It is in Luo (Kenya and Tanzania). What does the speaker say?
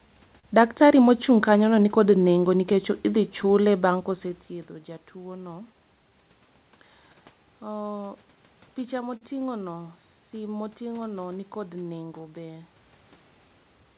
Daktari mochung' kanyono nikod nengo nikech idhi chule bang' kosethiedho jatuono. Oh picha moting'ono sim moting'ono nikod nengo be.